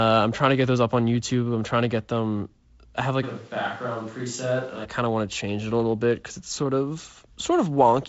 uh, i'm trying to get those up on youtube i'm trying to get them i have like a background preset and i kind of want to change it a little bit because it's sort of sort of wonky